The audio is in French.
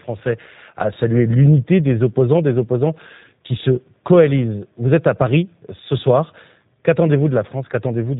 français a salué l'unité des opposants, des opposants qui se coalisent. Vous êtes à Paris ce soir. Qu'attendez-vous de la France Qu'attendez-vous